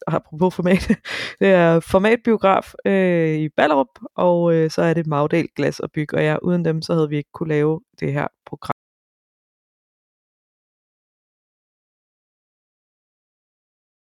apropos format, det er formatbiograf øh, i Ballerup, og øh, så er det Magdal Glas og Byg, og ja, uden dem, så havde vi ikke kunne lave det her program.